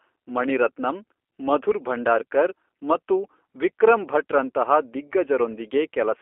ಮಣಿರತ್ನಂ, ಮಧುರ್ ಭಂಡಾರ್ಕರ್ ಮತ್ತು ವಿಕ್ರಮ್ ಭಟ್ರಂತಹ ದಿಗ್ಗಜರೊಂದಿಗೆ ಕೆಲಸ